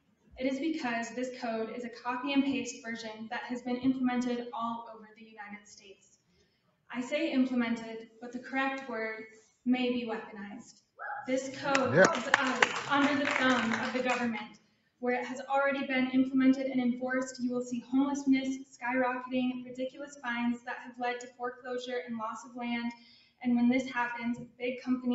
It is because this code is a copy and paste version that has been implemented all over the United States. I say implemented, but the correct word may be weaponized. This code yeah. is us under the thumb of the government where it has already been implemented and enforced, you will see homelessness skyrocketing, ridiculous fines that have led to foreclosure and loss of land. And when this happens, big companies